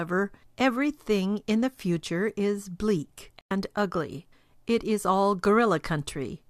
however, everything in the future is bleak and ugly. It is all guerrilla country